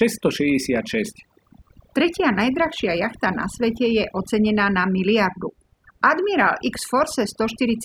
666. Tretia najdrahšia jachta na svete je ocenená na miliardu. Admiral X-Force